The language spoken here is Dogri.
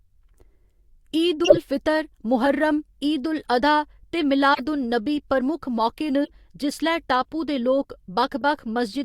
ईद उल फितर, मुहर्रम, ईद उल अधा ते मिलाद उन नबी प्रमुख मौके न जिसलै टापू दे लोक बक्ख बक्ख मस्जिदें